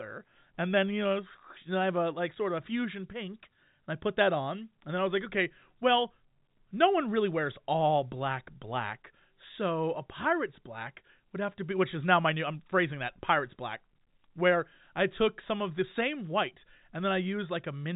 And then, you know, I have a like sort of a fusion pink and I put that on. And then I was like, okay, well, no one really wears all black black. So a pirate's black would have to be, which is now my new, I'm phrasing that pirate's black, where I took some of the same white and then I used like a